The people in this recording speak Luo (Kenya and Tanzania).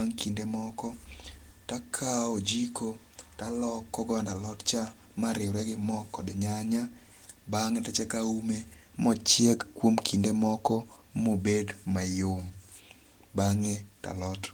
bang' kinde moko to akaw ojiko to aloko godo alot cha mariwre gi mo kod nyanya. Bang'e to achako aume mochiek kuom kinde moko mobed mayom. Bang'e to alot